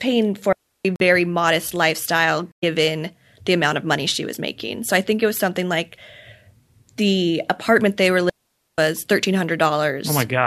paying for very modest lifestyle given the amount of money she was making. So I think it was something like the apartment they were was thirteen hundred dollars. Oh my gosh!